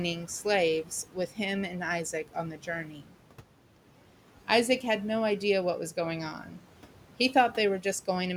meaning slaves, with him and Isaac on the journey. Isaac had no idea what was going on. He thought they were just going to